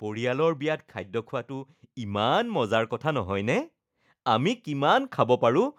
পৰিয়ালৰ বিয়াত খাদ্য খোৱাটো ইমান মজাৰ কথা নহয়নে? আমি কিমান খাব পাৰো